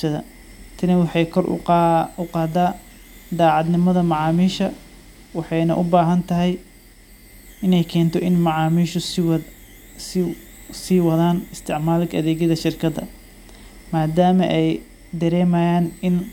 kaliya wexey kor uqada dacadnimada maxamisha wexey na ubahantahay iney kentoo in macamishu siwathan istacmalka awoda shirkadaaa madama ey daremayan in